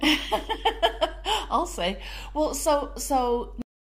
I'll say. Well, so so next